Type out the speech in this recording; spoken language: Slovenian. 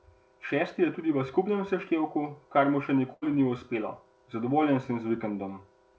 Šesti je tudi v skupnem seštevku, kar mu še nikoli ni uspelo: "Zadovoljen sem z vikendom.